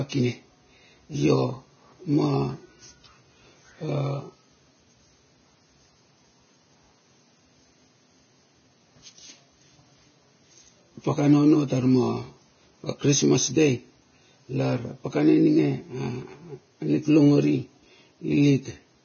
kine, io ma pakana ono tar ma krismas day lar, ma pakana ininge alik longori